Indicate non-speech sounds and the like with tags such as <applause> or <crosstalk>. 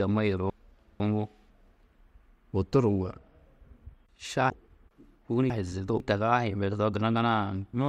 amma yeruwo, hutur <unintelligible> šahi zidu wûni tagaa ha yibedudo, gunaganaanuũ